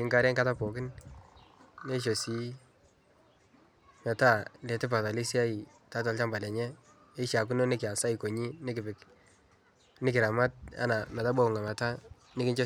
nkare kata pooki neisho si metaa netipat ena siai te kalo olchamba lenye kuna mataas aikoji nikipik nikiramat mpaka metabau ina kata nikicho